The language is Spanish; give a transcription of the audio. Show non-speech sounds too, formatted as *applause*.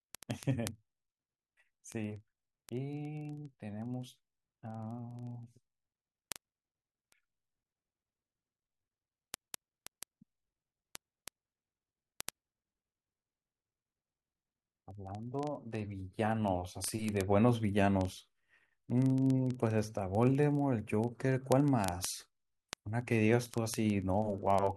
*laughs* Sí. Y tenemos. ah, Hablando de villanos, así, de buenos villanos. Mm, pues está Voldemort, el Joker, ¿cuál más? Una que digas tú así, no, wow,